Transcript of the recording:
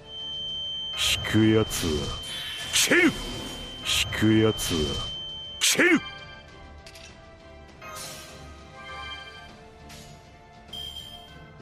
くやつは蹴る引くやつは蹴る